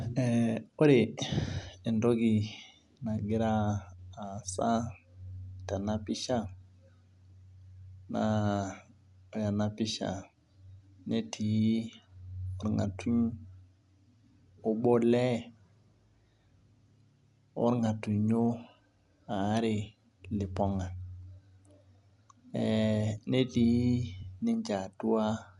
Ee ore entoki nagira aasa tenapisha na ore enapisha netiiborngatuny obo olee orngatunyo aare liponga netii ninche atua